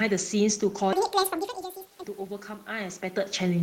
the scenes to coordinate plans from different agencies and to overcome unexpected challenges